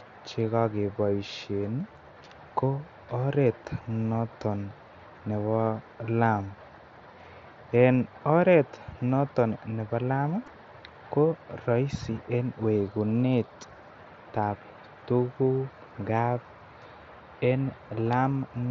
che kokeboisien ii ko oret noton nebo laam, en oret noton nebo laam ko roisi e n wegunetab tuguk ng'ab en laam